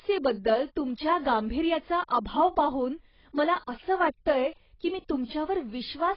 समस्येबद्दल तुमच्या गांभीर्याचा अभाव पाहून मला असं वाटतंय की मी तुमच्यावर विश्वास